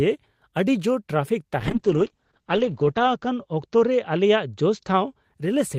ᱡᱮ ᱟᱹᱰᱤ ᱡᱳᱨ ᱴᱨᱟᱯᱷᱤᱠ ᱛᱟᱦᱮᱱ ᱛᱩᱞᱩᱡ, ᱟᱞᱮ ᱜᱚᱴᱟ ᱟᱠᱟᱱ ᱚᱠᱛᱚᱨᱮ ᱟᱞᱮᱭᱟᱜ ᱡᱚᱥ ᱴᱷᱟᱶ ᱨᱮᱞᱮ